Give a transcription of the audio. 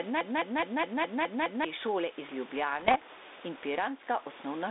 Med šole iz Ljubljane in piranska osnovna